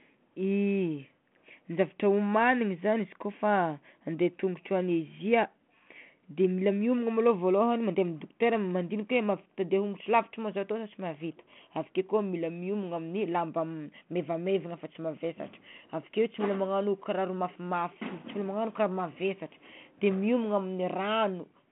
I ny zavatra homanigny zany izy kôfa ande tongotro any Azia de mila miomagna malôha voalohany mande amy dokotera mandiniky hoe mahavita dia ongotro lavitra ma zah tô sa tsy mavita, avakeo koa mila miomagna amin'ny lamba mevamevana fa tsy mavesatra avekeo tsy mila magnano kiraro mafimafy tsy hoe magnagno kiraro mavesatra de miomagna amin'ny a ragno,